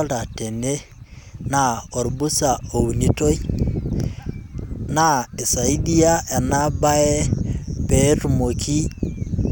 tene, naa olbusta ounitoi naa isaidia ena bae pee etumoki